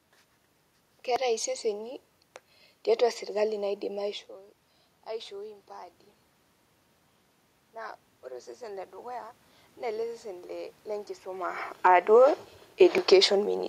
Keetai iseseni tiatua serkali oodim aaishooi impaadi naa ore osesen ledukuya naa ele sesen lenkisuma aaduo education